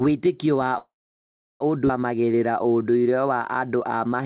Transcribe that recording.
Wĩĩtĩkio wa ũndũire ũrũgamagĩrĩra ũndũire wa andũ a